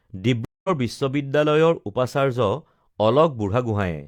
ডিব্ৰুগড় বিশ্ববিদ্যালয়ৰ উপাচাৰ্য অলক বুঢ়াগোহাঁইয়ে